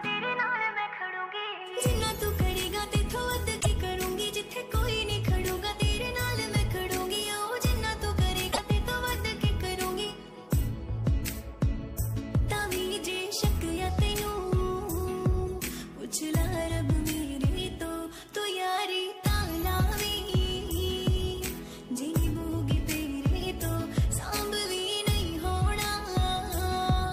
अब मेरी तो तू तो यारी